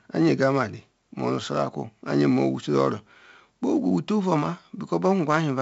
bea nyega ahoiya ali mo wusiri oro wite ouu oma borwu wite ouuoma bo huru ehi ba